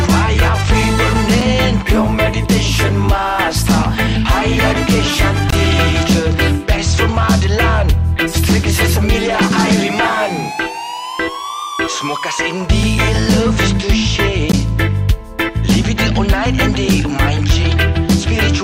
Fire fever nin, meditation master, high education teachers. Best from Adelan. Strict is Amelia Eiliman. Smokers in the love is to share. Leave it all night and day.